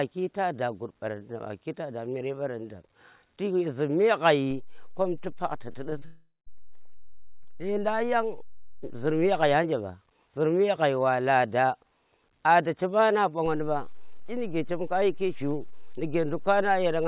aki ba da ya gur ta da mere mbaran ni dam tu zi me xhayi kom ti pakta ti du si lendang zir me ghai anje ɓa me xhai wa lada nida chema na ɓongdi ɓa,